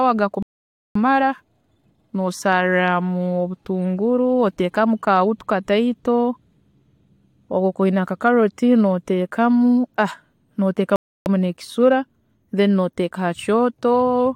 gakumara, nosaarramu obutunguru, oteekamu ka awutu kataito, obu okuba oyine aka carrot noteekamu, noteekamu nekisula, then noteeka ha kyooto